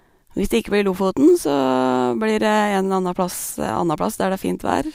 Hvis det ikke blir Lofoten, så blir det en eller anna plass anna plass, der det er fint vær.